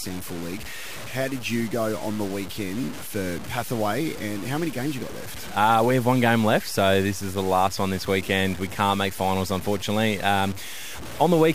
SANFL League. How did you go on the weekend for Pathaway, and how many games you got left? Uh, we have one game left, so this is the last one this weekend. We can't make finals, unfortunately. Um, on the